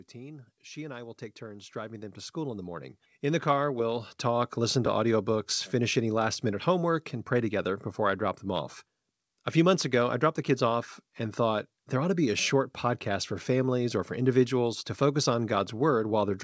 routine, she and I will take turns driving them to school in the morning. In the car, we'll talk, listen to audiobooks, finish any last minute homework, and pray together before I drop them off. A few months ago, I dropped the kids off and thought there ought to be a short podcast for families or for individuals to focus on God's Word while they're